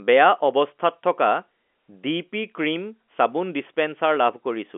বেয়া অৱস্থাত থকা ডি পি ক্ৰীম চাবোন ডিচপেন্সাৰ লাভ কৰিছোঁ৷